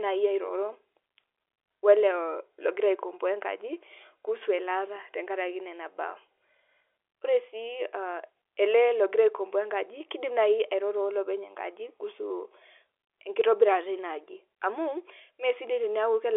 nai airoro wele logira aikomboa enkaji, kuhusu elaata tenkaraki nena baa. Ore si ele logira aikomboa enkaji, kidim nai airoro olopeny enkaji kuhusu enkitobirata inaaji. Amuu mesidai teneeku